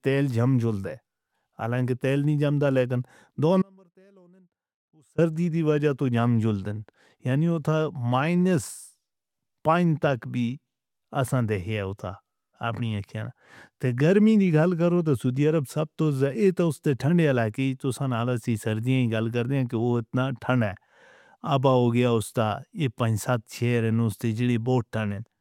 اب ہو گیا اُس دا اگر آئینے ساتھ چھے رے نو سِزری بوٹ